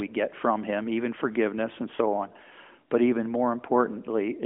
we get from Him, even forgiveness and so on. But even more importantly,